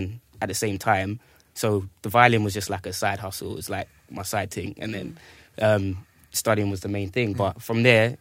at the same time, so the violin was just like a side hustle. It was like my side thing, and then um, studying was the main thing. But from there,